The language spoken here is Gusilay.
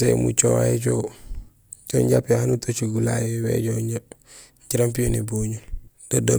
mucoho way écoho; joow ja piyo ani utocul gulahay yo; yo béjoow jaraam piyo néboñul; do doomé